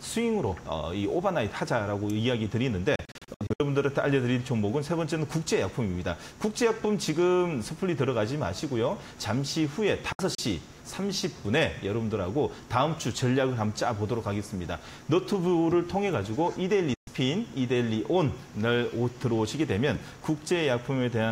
스윙으로 어, 이 오바나잇 하자라고 이야기 드리는데 어, 여러분들한테 알려드릴 종목은 세 번째는 국제약품입니다. 국제약품 지금 섣불리 들어가지 마시고요. 잠시 후에 다섯 시 30분에 여러분들하고 다음 주 전략을 한번 짜보도록 하겠습니다. 노트북을 통해 가지고 이데일리 스핀, 이데일리 온을 들어오시게 되면 국제약품에 대한